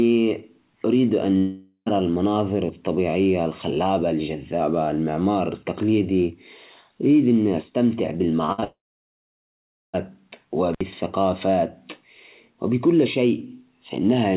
جميلة مثل آيا صوفيا والجامع الأزرق كمان احب استمتع بالطعام التركي الشهي والأسواق التقليدية زيارة اسطنبول بتكون تجربة